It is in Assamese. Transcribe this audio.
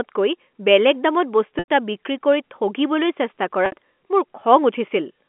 দামতকৈ বেলেগ দামত বস্তু এটা বিক্ৰী কৰি ঠগিবলৈ চেষ্টা কৰাত মোৰ খং উঠিছিল।